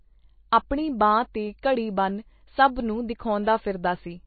ਆਪਣੀ ਬਾਂਹ ਤੇ ਘੜੀ ਬੰਨ੍ਹ ਸਭ ਨੂੰ ਦਿਖਾਉਂਦਾ ਫਿਰਦਾ ਸੀ.